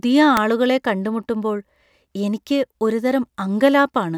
പുതിയ ആളുകളെ കണ്ടുമുട്ടുമ്പോൾ എനിക്ക് ഒരുതരം അങ്കലാപ്പ് ആണ്.